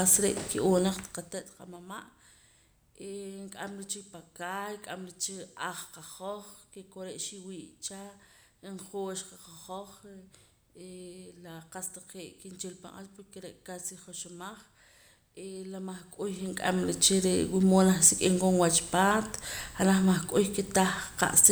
ki'oo qate't qamama' eh nk'amara cha pakaay nk'amara cha aj qahoj ke kore' xi'wii' cha njooxwa qahoj eh la qa'sa taqee' ke nchila pan q'ajas porque re'ka casi joxomaj eh la mahk'uy nk'amara cha wila mood nah sik'im koon wach apaat janaj mahk'uy ke tah qa'sa